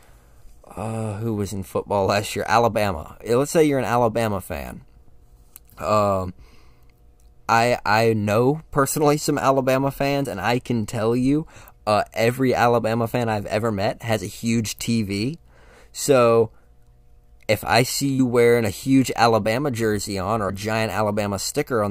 Uh, who was in football last year? Alabama. Let's say you're an Alabama fan. Um I I know personally some Alabama fans, and I can tell you, uh, every Alabama fan I've ever met has a huge TV. So if I see you wearing a huge Alabama jersey on or a giant Alabama sticker on